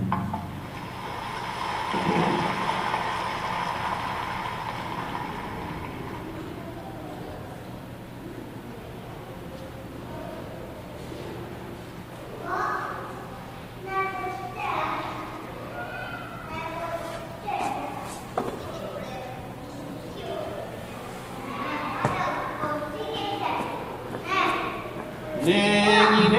ねえぎ